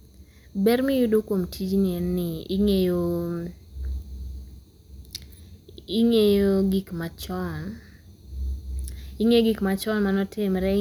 Ber miyudo kuom tijni en ni ing'eyo ing'eyo gik machon, ing'e gik machon manotimre